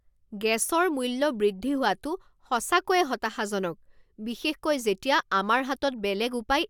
গেছৰ মূল্য বৃদ্ধি হোৱাটো সঁচাকৈয়ে হতাশাজনক, বিশেষকৈ যেতিয়া আমাৰ হাতত বেলেগ উপায়